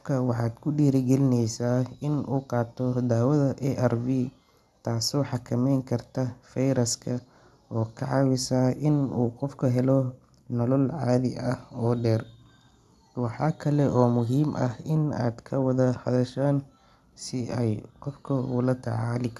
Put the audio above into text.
waxaad ku dhiirrigelinaysaa in uu qaato daawada ARV, taasoo xakamayn karta fayraska oo ka caawisa inuu qofku helo nolol caadi ah oo dheer. Waxa kale oo muhiim ah in aad ka wada hadashaan sida uu qofka ula tacaali